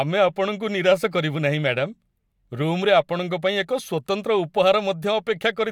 ଆମେ ଆପଣଙ୍କୁ ନିରାଶ କରିବୁ ନାହିଁ, ମ୍ୟାଡାମ। ରୁମ୍‌ରେ ଆପଣଙ୍କ ପାଇଁ ଏକ ସ୍ୱତନ୍ତ୍ର ଉପହାର ମଧ୍ୟ ଅପେକ୍ଷା